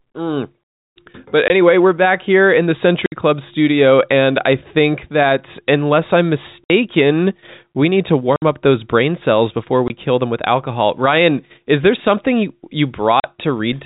mm. But anyway, we're back here in the Century Club studio, and I think that unless I'm mistaken, we need to warm up those brain cells before we kill them with alcohol. Ryan, is there something you, you brought to read